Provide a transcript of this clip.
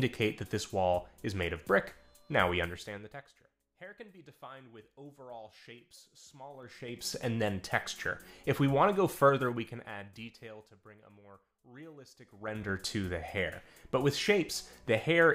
indicate that this wall is made of brick. Now we understand the texture. Hair can be defined with overall shapes, smaller shapes, and then texture. If we want to go further, we can add detail to bring a more realistic render to the hair. But with shapes, the hair